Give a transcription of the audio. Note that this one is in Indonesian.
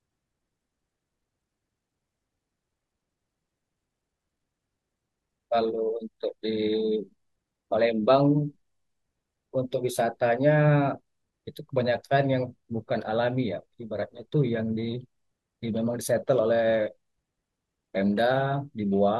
Kalau untuk di Palembang untuk wisatanya itu kebanyakan yang bukan alami ya. Ibaratnya itu yang di, di memang disetel oleh Pemda dibuat,